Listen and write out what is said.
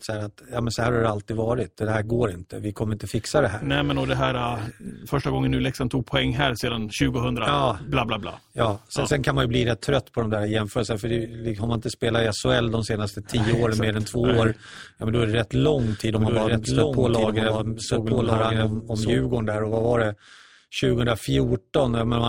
så här att ja, men så här har det alltid varit. Det här går inte. Vi kommer inte fixa det här. Nej, men och det här uh, första gången nu Leksand tog poäng här sedan 2000. Ja. Bla, bla, bla. Ja. Sen, ja. sen kan man ju bli rätt trött på de där jämförelserna. För det, liksom, har man inte spelat i SHL de senaste tio Nej, åren, exakt. mer än två Nej. år, ja, men då är det rätt lång tid om man bara stött på lagen. Jag såg väl någon harang om, om Djurgården där och vad var det? 2014, men man